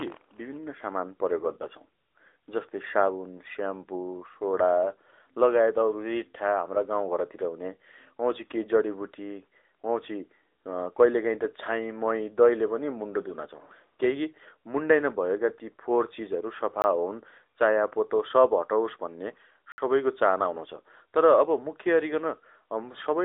विभिन्न सामान प्रयोग अद्दा छौँ । जस्तै साबुन, स्याम्पु, सोडा, लगायत अरु रिठ्ठा हम्रा गाउँघरतिर हुने वाउँछि केही जडिबुटी वाउँछि अँ कहिलेकाहीँ त छाईँ महि दहीले पनि मुन्टो धुना छन् । केइकी मुन्टाइना भएका ती फोहोर चिजहरु सफा होउन चायापोतो सब हटोस भन्ने सबैको चाहना हुनोछ । तर, अब मुख्यअरिकन अँ सबैले